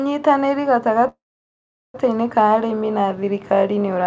ũnyitanĩri gatagatĩini ka arĩmi na thirikari